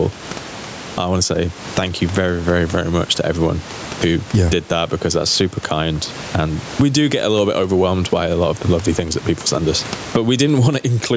I want to say thank you very, very, very much to everyone who yeah. did that because that's super kind. And we do get a little bit overwhelmed by a lot of the lovely things that people send us. But we didn't want to include